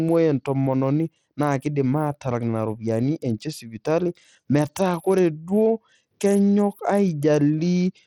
entomononi naa kiidim atala nena ropiyiani enye esipitali metaa ore duo kenyok aijalie